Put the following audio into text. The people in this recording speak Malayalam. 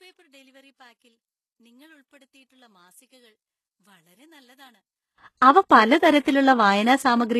ഡെലിവറി പാക്കിൽ നിങ്ങൾ ഉൾപ്പെടുത്തിയിട്ടുള്ള മാസികകൾ വളരെ നല്ലതാണ് . അവ പല തരത്തിലുള്ള വായനാ സാമഗ്രികളുടെ